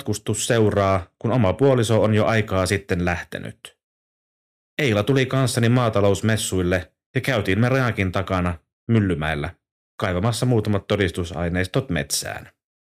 matkustus seuraa, kun oma puoliso on jo aikaa sitten lähtenyt. Eila tuli kanssani maatalousmessuille ja käytiin me rajankin takana, Myllymäellä, kaivamassa muutamat todistusaineistot metsään.